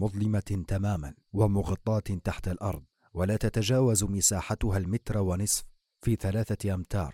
مظلمه تماما ومغطاه تحت الارض ولا تتجاوز مساحتها المتر ونصف في ثلاثه امتار